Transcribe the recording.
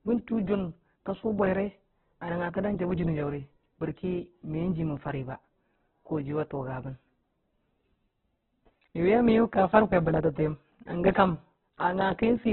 jʊn ka sʊ bwaire a nəngnga dan jabe gʊji bərki meen ji mən fari ba kojiyʊ a tʊgabən yʊwiya miyʊ ka fare kwai bə latə tiyəm gə kam a nga kin si